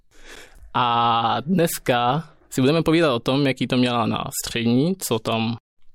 A dneska si budeme povídat o tom, jaký to měla na střední, co tam